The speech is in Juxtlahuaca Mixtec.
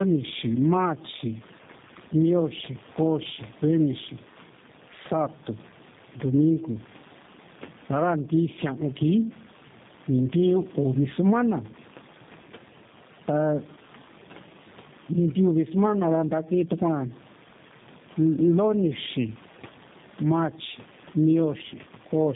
lonixi, matyi, mioxi koxi, venixi, satu, ndumingu, ha´ra ni ntii sia´un ki ni ntii uvi sumana ta ni ntii uvi sumana ra ntakii tua lonixi, matyi, mioxi, koxi,